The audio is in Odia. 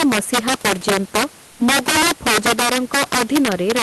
ମସିହା ପର୍ଯ୍ୟନ୍ତ ମୋଗଲ ଫୌଜଦାରଙ୍କ ଅଧୀନରେ